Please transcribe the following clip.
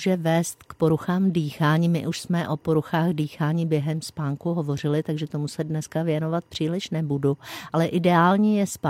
vést k poruchám dýchání. My už jsme o poruchách dýchání během spánku hovořili, takže tomu se dneska věnovat příliš nebudu. Ale ideální je spát